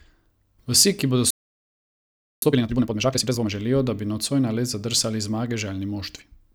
Vsi, ki bodo stopili na tribune Podmežakle, si brez dvoma želijo, da bi nocoj na led zadrsali zmage željni moštvi.